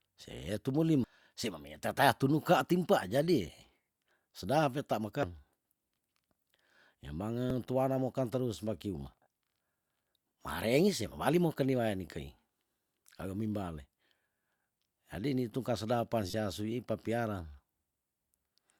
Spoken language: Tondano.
Sea tumolimo semamea tetata tunuka timpa jadi sedap weta mekang yamange tuana mekan terus maki umah marengis simamali mokeni weaani kei kawemim bale jadi nitun ka sedapan si asui papiara